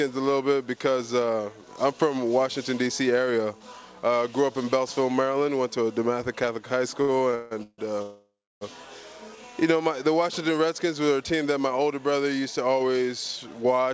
a little bit because uh, I'm from Washington D.C. area. Uh, grew up in Beltsville, Maryland, went to a DeMatha Catholic High School, and uh, you know, my, the Washington Redskins were a team that my older brother used to always watch